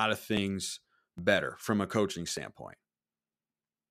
of things better from a coaching standpoint.